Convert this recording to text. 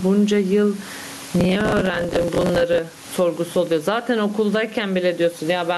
bunca yıl Niye öğrendim bunları sorgusu oluyor. Zaten okuldayken bile diyorsun ya